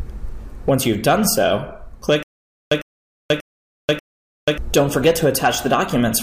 Once you've done so, click Don't forget to attach the documents